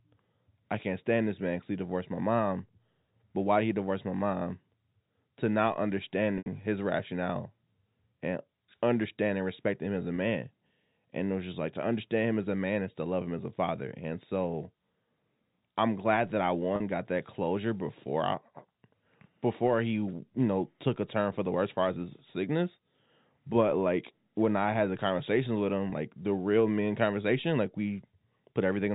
I can't stand this man because he divorced my mom. But why did he divorce my mom? To now understanding his rationale and understanding respecting him as a man. And it was just like to understand him as a man is to love him as a father. And so I'm glad that I one got that closure before I before he you know took a turn for the worse far as his sickness. But like when I had the conversations with him, like the real men conversation, like we put everything on